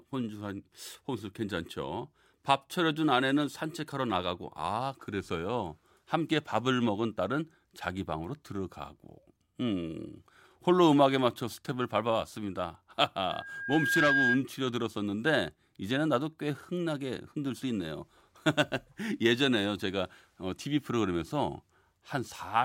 혼술 혼술 괜찮죠? 밥 차려준 아내는 산책하러 나가고 아, 그래서요. 함께 밥을 먹은 딸은 자기 방으로 들어가고. 음. 홀로 음악에 맞춰 스텝을 밟아왔습니다. 하하. 몸치라고 움츠려 들었었는데 이제는 나도 꽤 흥나게 흔들 수 있네요. 예전에요. 제가 TV 어, 프로그램에서 한